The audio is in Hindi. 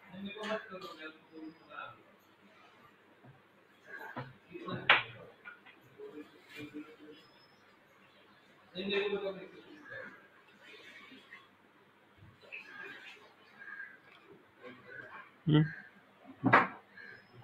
हम्म।